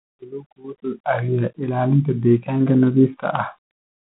Kalluunku wuxuu caawiyaa ilaalinta deegaanka nadiifka ah.